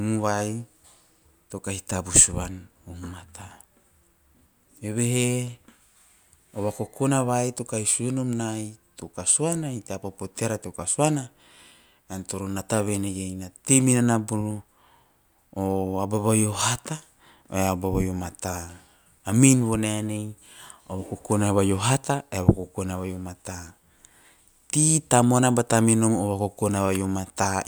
hum vai to kahi tavus van a mata. Evehe o vakokona vai to kahi sue nom nai teo kaguanai, tsa popo teara teo kasuana nata vene iei na tei minana bono aba vai o hata ae a aba vene iei na tei minana bono aba vai o hata ae o aba vai o mata, na min vonenei o vakokona vai o hata ae o vakokona vai omata. Tei tamuana a bata minom o vakokona vai o mata